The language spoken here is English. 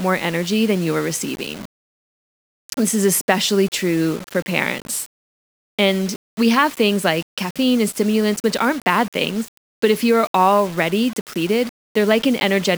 more energy than you are receiving. This is especially true for parents. And we have things like caffeine and stimulants, which aren't bad things, but if you are already depleted, they're like an energetic